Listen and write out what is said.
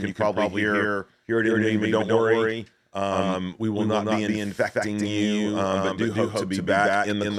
And you can probably hear hear it in me, but don't worry. Um, we will not be infecting you, um, but do hope to be back in